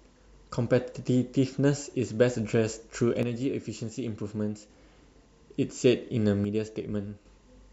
is best addressed through energy efficiency improvements IT said in A media statement